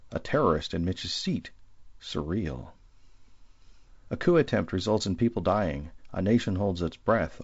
a terrorist in Mitch's seat. Surreal. A coup attempt results in people dying. A nation holds its breath.